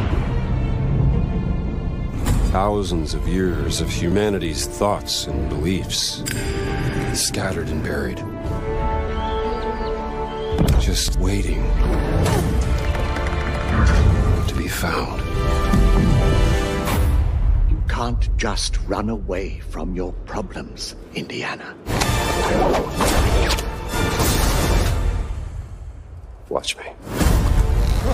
thousands of years of humanity's thoughts and beliefs, scattered and buried. Just waiting to be found. You can't just run away from your problems, Indiana. Watch me.